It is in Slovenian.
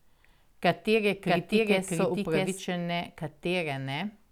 Katere kritike so upravičene, katere ne?